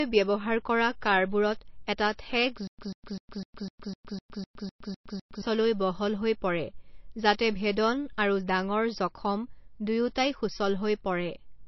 ব্যৱহাৰ কৰা কাঁড়বোৰত এটা ঠেক পিছলৈ বহল হৈ পৰে, যাতে ভেদন আৰু ডাঙৰ জখম দুয়োটাই সুচল হৈ পৰে।